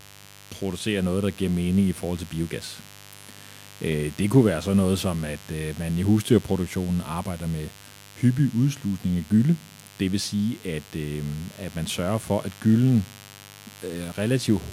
producere noget, der giver mening i forhold til biogas? Øh, det kunne være sådan noget som, at øh, man i husdyrproduktionen arbejder med hyppig udslutning af gylde. Det vil sige, at, øh, at man sørger for, at gylden Øh, relativt